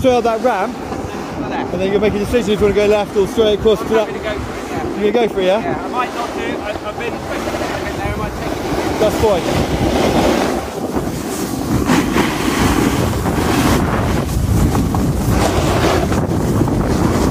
straight up that ramp, and then you are make a decision if you want to go left or straight across I'm to Go it, yeah. You're going to go for it, yeah? Yeah, I might not do, I, I've been pushing a bit there, I might take it. That's fine.